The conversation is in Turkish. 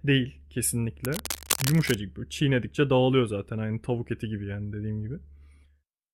değil kesinlikle. Yumuşacık böyle çiğnedikçe dağılıyor zaten aynı tavuk eti gibi yani dediğim gibi.